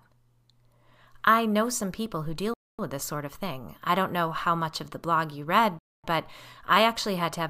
I know some people who deal with this sort of thing. I don't know how much of the blog you read, but I actually had to have